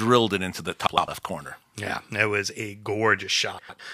drilled it into the top left corner. Yeah, that was a gorgeous shot.